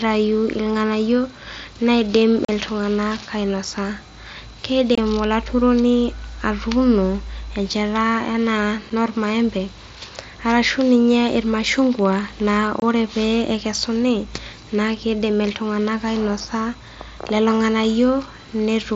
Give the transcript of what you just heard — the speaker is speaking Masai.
aitayu ilng'anayio naidim iltung'ana ainosa. Keidim olaturoni atuuno encheta anaa enolmaembe arashu ninye ilmashungwa naa ore pee ekesunii naa keidim iltung'ana ainosa lelo ng'anayio netum